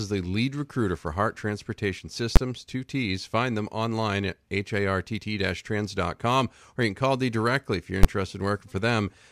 is the lead recruiter for Hartt Transportation Systems, two T's. Find them online at hartt trans.com or you can call D directly if you're interested in working for them,